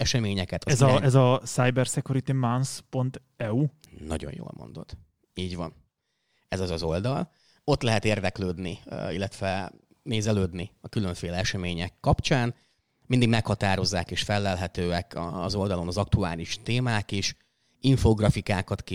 eseményeket. Ez a, ez a cybersecuritymonth.eu? Nagyon jól mondod. Így van ez az az oldal. Ott lehet érdeklődni, illetve nézelődni a különféle események kapcsán. Mindig meghatározzák és fellelhetőek az oldalon az aktuális témák is, infografikákat